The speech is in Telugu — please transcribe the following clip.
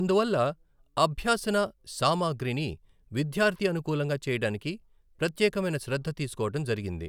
అందువల్ల అభ్యాసన సామగ్రిని విద్యార్థి అనుకులంగా చేయడానికి ప్రత్యేకమైన శ్రద్ధ తీసుకోవడం జరిగింది.